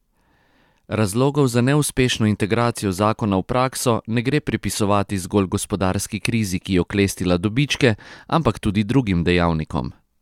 Razlogov za neuspešno integracijo zakona v prakso ne gre pripisovati zgolj gospodarski krizi, ki je oklestila dobičke, ampak tudi drugim dejavnikom.